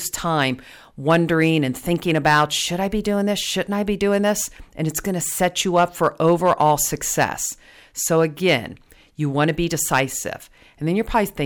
time wondering and thinking about should I be doing this? Shouldn't I be doing this? And it's going to set you up for overall success. So, again, you want to be decisive. And then you're probably